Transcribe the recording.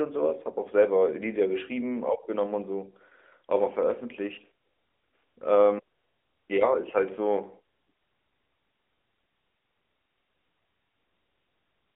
und sowas, habe auch selber Lieder geschrieben, aufgenommen und so, auch mal veröffentlicht. Ja, ist halt so,